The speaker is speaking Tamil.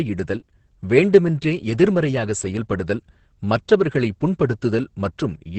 சண்டையிடுதல் வேண்டுமென்றே எதிர்மறையாக செயல்படுதல் மற்றவர்களை புண்படுத்துதல் மற்றும்